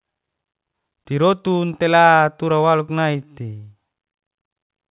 tirotun tela tura waluk naite.